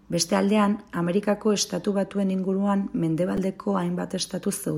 Beste aldean Amerikako Estatu Batuen inguruan mendebaldeko hainbat estatu